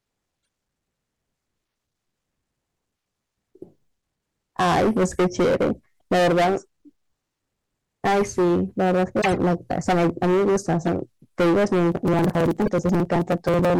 Ay, pues qué chévere. La verdad, Ay, sí, la verdad es que la, la- o sea, me- a mí me gusta, o te digo, es mi, mi banda favorita, entonces me encanta todos